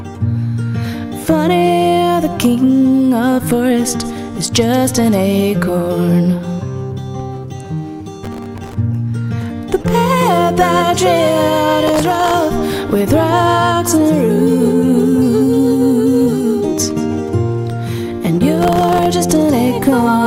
Funny, the king of forest is just an acorn. The path I tread is rough with rocks and roots, and you're just an acorn